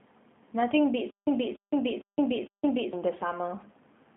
nothing beats in the summer